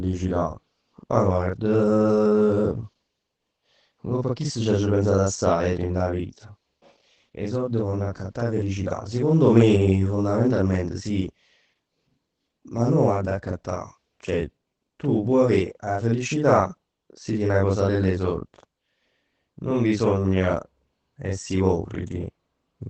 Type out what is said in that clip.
felicità. Ma guard ngopp 'a chest c'aggia pensat assaje dint 'a vita. 'E sord ponn accattà 'a felicità? Secondo me fondamentalment sì. Ma no a d'accattà. Ceh tu può avè 'a felicità, si tien 'a cosarell 'e sord. Non bisogna essere ipocriti.